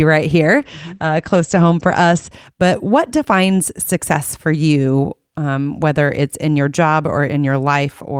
you right here mm-hmm. uh, close to home for us but what defines success for you um, whether it's in your job or in your life